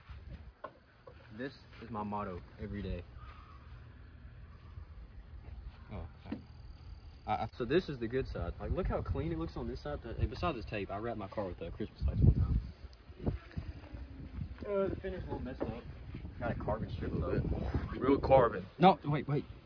This is my motto every day. I, so this is the good side. Like, look how clean it looks on this side. Hey, besides this tape, I wrapped my car with uh, Christmas lights one time. Uh, the finish a little messed up. Got a carbon strip a little bit. Real carbon. No, wait, wait.